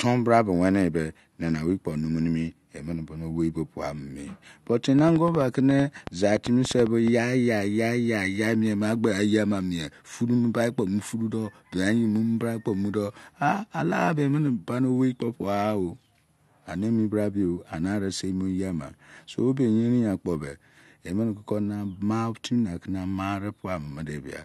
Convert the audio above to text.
eton bra be weni be nana owei kpo nimi nimi emene boni owei bo pua nei mimi but ena gobe akene zatimi be yai yai yai mie ma gbe gha eyi mini mie beu mu bai kpi fru do biaryi mumubra kpo mudi aha ala bo emene bane owei kpo pua gha o ani emi bra biyo ani kresei mo eyi ama so obe eyerin akpo emene koko ne ama otimi na ke ama are pua mo mude bia